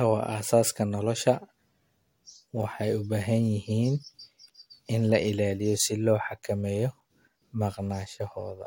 waa aasaaska nolosha, waxayna u baahan yihiin in la ilaaliyo si loo xakameeyo maqnaanshahooda.